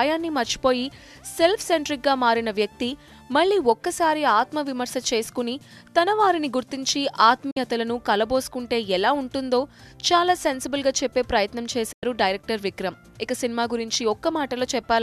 సాయాన్ని మర్చిపోయి సెల్ఫ్ సెంట్రిక్గా మారిన వ్యక్తి మళ్ళీ ఒక్కసారి ఆత్మవిమర్శ చేసుకుని తన వారిని గుర్తించి ఆత్మీయతలను కలబోసుకుంటే ఎలా ఉంటుందో చాలా సెన్సిబుల్గా చెప్పే ప్రయత్నం చేశారు డైరెక్టర్ విక్రమ్ ఇక సినిమా గురించి ఒక్క మాటలో